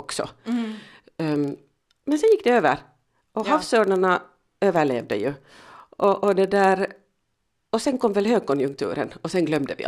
också. Mm. Um, men sen gick det över och ja. havsörnarna överlevde ju. Och, och, det där, och sen kom väl högkonjunkturen och sen glömde vi